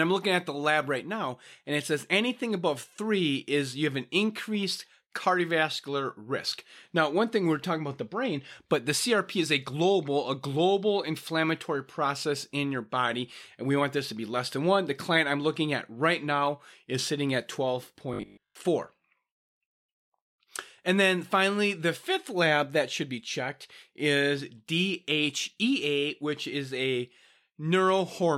I'm looking at the lab right now, and it says anything above three is you have an increased cardiovascular risk. Now, one thing we're talking about the brain, but the CRP is a global, a global inflammatory process in your body, and we want this to be less than one. The client I'm looking at right now is sitting at 12.4. And then finally, the fifth lab that should be checked is DHEA, which is a neurohormone.